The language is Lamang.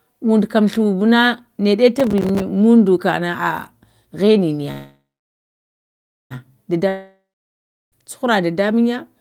ondokam flwobuna na naɗa tu vulmundo ka na ahah ghənənaya, daɗamuŋdo cuhuva dadamuŋya